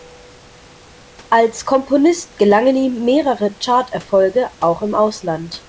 Als Komponist gelangen ihm mehrere Charterfolge auch im Ausland.